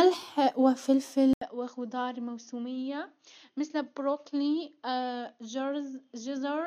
ملح وفلفل وخضار موسمية مثل بروكلي جز-جزر